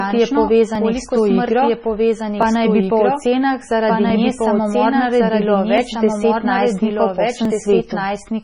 natančno, koliko smrti je povezanih s to igro, pa naj bi po ocenah zaradi nje samomor naredilo več deset najstnikov po vsem svetu.